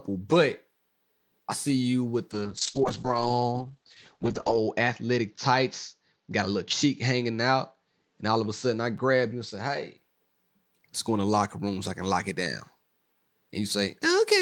but I see you with the sports bra on, with the old athletic tights, got a little cheek hanging out, and all of a sudden I grab you and say, hey, let's go in the locker room so I can lock it down. And you say, okay.